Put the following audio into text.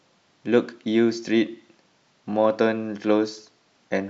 Loke Yew Street Moreton Close and